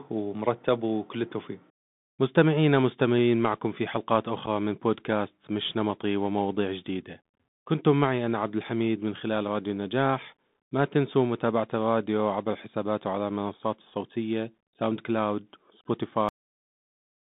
ومرتب وكل التوفيق مستمعينا مستمرين معكم في حلقات أخرى من بودكاست مش نمطي ومواضيع جديدة كنتم معي أنا عبد الحميد من خلال راديو النجاح ما تنسوا متابعة الراديو عبر حساباته على المنصات الصوتية ساوند كلاود سبوتيفاي بودكاست